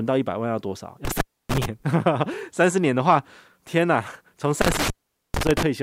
到一百万要多少？要年。三十年的话，天哪！从三退